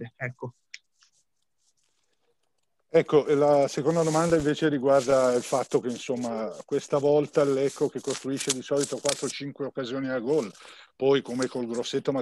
Ecco. Ecco, la seconda domanda invece riguarda il fatto che insomma, questa volta l'Ecco che costruisce di solito 4-5 occasioni a gol, poi come col Grosseto